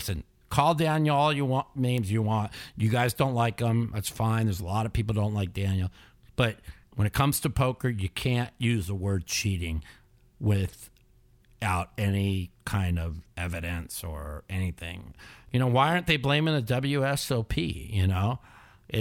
listen, call Daniel all you want names you want. You guys don't like him. That's fine. There's a lot of people don't like Daniel. But when it comes to poker, you can't use the word cheating without any kind of evidence or anything. You know, why aren't they blaming the WSOP? You know,